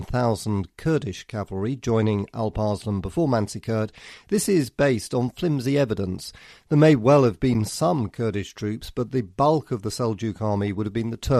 10,000 Kurdish cavalry joining Alp Arslan before Manzikert. This is based on flimsy evidence. There may well have been some Kurdish troops, but the bulk of the Seljuk army would have been the